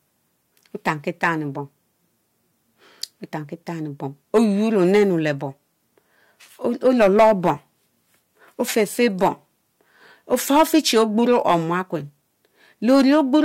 ótankitani bom, otankitani bom; oyuorr yuorr lé onenu lé bom; olorlor bom, ofehfeh bom; ofahh ofehchi ogburo or muakuen, leon ogburo